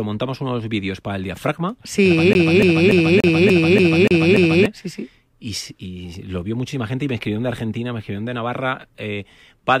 montamos unos vídeos para el diafragma. Sí. La pandemia, ¿eh? Sí, sí. Y, lo vio muchísima gente y me escribieron de Argentina, me escribieron de Navarra, eh,